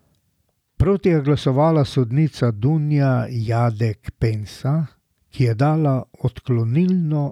Proti je glasovala sodnica Dunja Jadek Pensa, ki je dala odklonilno